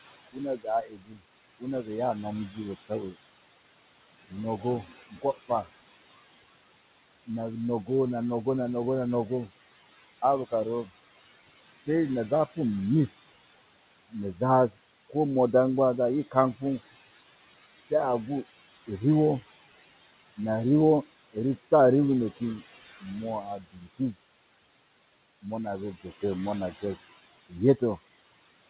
una gə aa ezi una gə ya numzi wesasa we nogə góó pa na nogə nogə na nogə ar okarə za pu mis na zaaz koo moo dangwaz a ii kambə səi a ogu rioo na rioo ribəə ribə eki moo a duu tuz mona gə getə mona gə yetə